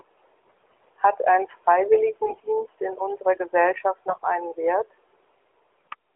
Hat ein Freiwilligendienst in unserer Gesellschaft noch einen Wert?